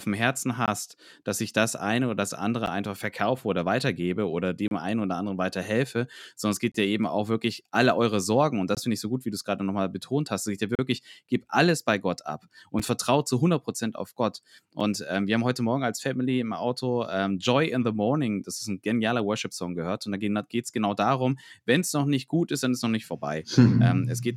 dem Herzen hast, dass ich das eine oder das andere einfach verkaufe oder weitergebe oder dem einen oder anderen weiterhelfe, sondern es geht ja eben auch wirklich alle eure Sorgen und das finde ich so gut, wie du es gerade nochmal betont hast. Es geht ja wirklich, gib alles bei Gott ab und vertraut zu 100% auf Gott. Und ähm, wir haben heute Morgen als Family im Auto ähm, Joy in the Morning, das ist ein genialer Worship-Song gehört und da geht es genau darum, darum, wenn es noch nicht gut ist, dann ist es noch nicht vorbei. Hm. Ähm, es geht